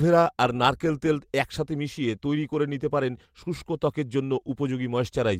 আর নারকেল তেল একসাথে মিশিয়ে তৈরি করে নিতে পারেন শুষ্ক ত্বকের জন্য উপযোগী ময়েশ্চারাইজার